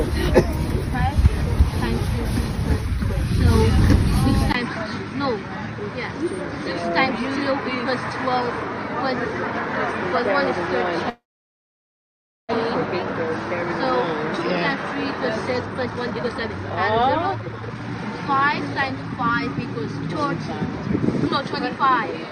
it. So, six times, no, yeah. Six times zero plus 12 plus, plus one is 13. So, two yeah. three plus six plus one equals seven. And oh. zero, five times five equals 20. No, 25